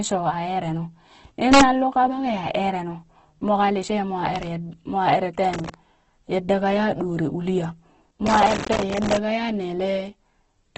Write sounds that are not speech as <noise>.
shooa eree nu, in nan lukka ɓa keya a eree nu, mo ka lishee mwa <noise> eree mwa eree ten yanda ka ya ɗore uli ya, mo eree teen yadda kaya nele